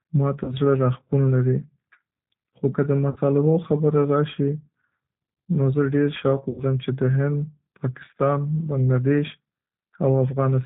ماته زړه راښکون لري. خو که د مصالحو خبره راشي، نو زه ډېر شوق لرم چې د هند، پاکستان، بنګله‌دېش او افغانستان